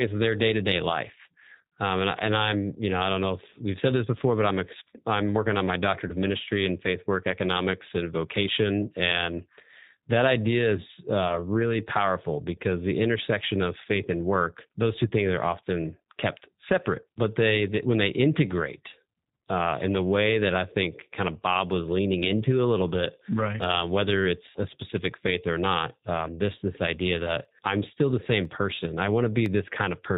their day-to-day life um, and, I, and i'm you know i don't know if we've said this before but i'm i'm working on my doctorate of ministry in faith work economics and vocation and that idea is uh, really powerful because the intersection of faith and work, those two things are often kept separate. But they, they when they integrate uh, in the way that I think kind of Bob was leaning into a little bit, right? Uh, whether it's a specific faith or not, um, this this idea that I'm still the same person. I want to be this kind of